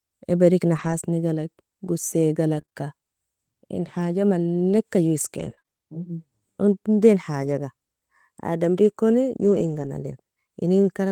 eberik nahasni galag, gosei galaka, in haja malika juisken, undin hajaga, ademri koni jo inga nalin inen